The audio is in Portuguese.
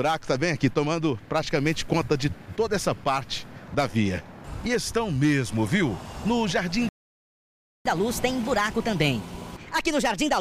buraco está bem aqui, tomando praticamente conta de toda essa parte da via. E estão mesmo, viu? No Jardim da Luz tem buraco também. Aqui no Jardim da